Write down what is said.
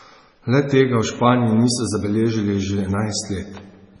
Le tega v Španiji niso zabeležili že enajst let.